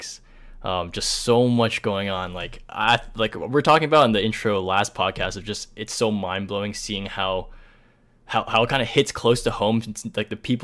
Um, just so much going on. Like I like we're talking about in the intro last podcast of just it's so mind blowing seeing how how how it kind of hits close to home. like the people